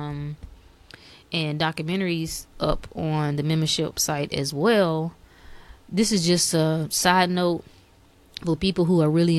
um and documentaries up on the membership site as well. This is just a side note for people who are really